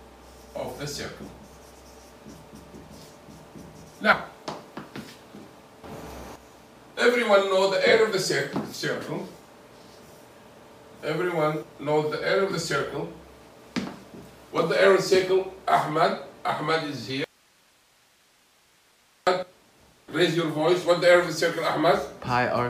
of the circle. Now, everyone knows the area of the cir circle. Everyone knows the area of the circle. What the area of the circle? Ahmad. Ahmad is here. Ahmad Raise your voice. What the area of the circle, Ahmad? Pi r